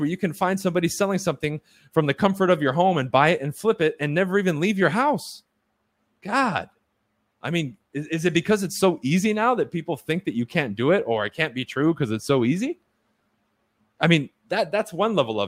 where you can find somebody selling something from the comfort of your home and buy it and flip it and never even leave your house. God. I mean, is, is it because it's so easy now that people think that you can't do it or it can't be true because it's so easy? I mean, that that's one level of